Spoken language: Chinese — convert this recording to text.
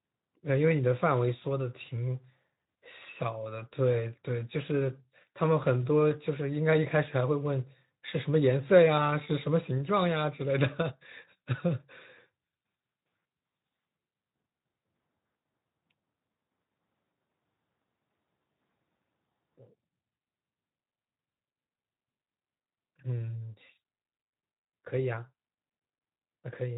没有，因为你的范围缩的挺小的，对对，就是他们很多就是应该一开始还会问是什么颜色呀，是什么形状呀之类的。嗯，可以啊，啊可以，